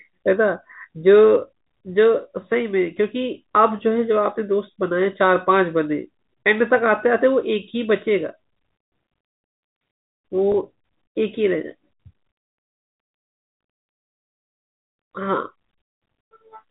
है ना जो जो सही में क्योंकि अब जो है जब आपने दोस्त बनाए चार पांच बने एंड तक आते आते वो एक ही बचेगा वो एक ही रह जाए हाँ